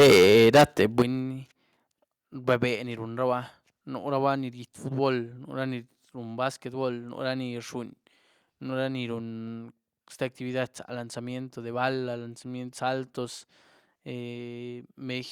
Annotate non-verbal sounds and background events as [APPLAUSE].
Reé rate buny [HESITATION] bebee ni runraba, nuraba ni rgyiety futbool, nú raní run basquetbool, nú ni rzhuny, nú raní run ztíé actividad, za lanzamiento de bala, lanzamiento, saltos [HESITATION] mejïéj